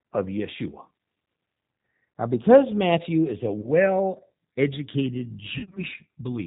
of Yeshua. Now, because Matthew is a well educated Jewish